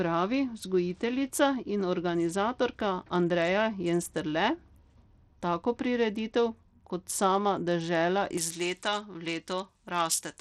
pravi vzgojiteljica in organizatorka Andreja Jensterle, tako prireditev kot sama dežela iz leta v leto rasteta.